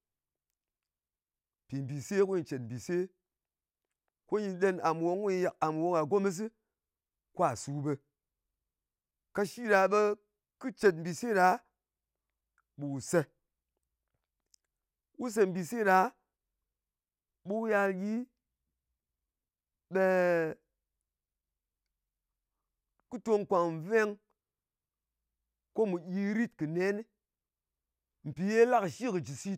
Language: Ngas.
mpì mbìse, ko nyɨ cèt mbise. Ko nyɨ ɗen àm wong, mko nyɨ yak àm wong gha gomɨsɨ kwà sup ɓɨ. Kashi ɗa be kɨ cet mbìse ɗa, ɓu sè. Wu sè mbìse ɗa, ɓu yal gyi, ɓe kɨ tong kwàk nveng ko mù gyi rit kɨ nen, mpì ye lakɨshi kɨ jɨ sīt